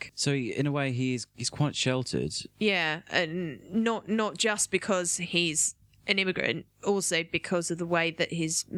So in a way, he's he's quite sheltered. Yeah, and not not just because he's an immigrant, also because of the way that his